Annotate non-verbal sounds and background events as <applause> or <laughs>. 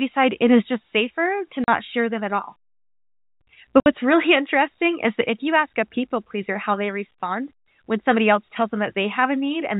decide it is just safer to not share them at all. But what's really <laughs> interesting is that if you ask a people pleaser how they respond when somebody else tells them that they have a need and